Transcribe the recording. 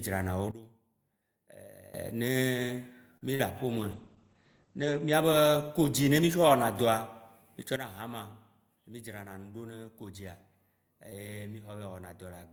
dzrana wo ɖo. Ne míe le aƒe me, ne mía be kodzi ne mí tsɔ wɔna dɔa, mí tsɔ na hama ŋɖo ne kodzia, e mí xɔ vɛ wɔ na dɔ le agble.